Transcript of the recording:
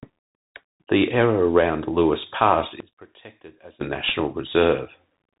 The area around Lewis Pass is protected as a national reserve.